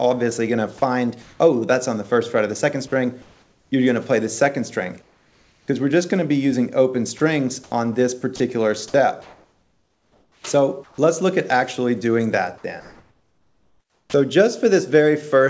obviously going to find, oh, that's on the first fret of the second string. You're going to play the second string because we're just going to be using open strings on this particular step. So let's look at actually doing that then. So just for this very first